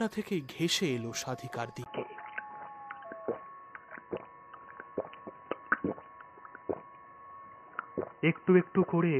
থেকে ঘেসে এলো সাধিকার দিকে একটু একটু করে